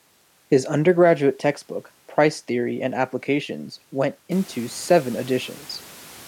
His undergraduate textbook, "Price Theory and Applications", went into seven editions.